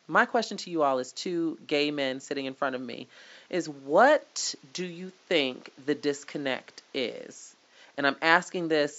my question to you all is two gay men sitting in front of me is what do you think the disconnect is? And I'm asking this